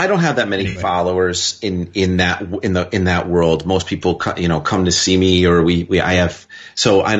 I don't have that many anyway. followers in in that in the in that world. Most people, you know, come to see me, or we we I have. So I,